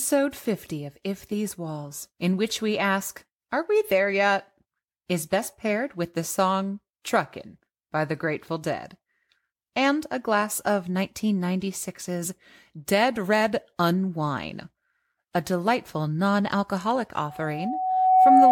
Episode 50 of If These Walls, in which we ask, Are we there yet? is best paired with the song Truckin' by the Grateful Dead and a glass of 1996's Dead Red Unwine, a delightful non alcoholic offering from the